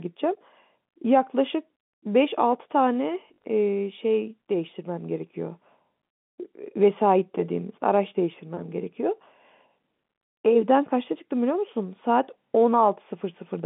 gideceğim. Yaklaşık beş altı tane e, şey değiştirmem gerekiyor. Vesait dediğimiz araç değiştirmem gerekiyor. Evden kaçta çıktım biliyor musun? Saat 16.00'daydı